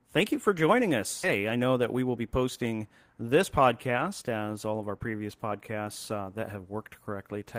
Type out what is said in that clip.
Thank you for joining us today. I know that we will be posting this podcast, as all of our previous podcasts uh, that have worked correctly,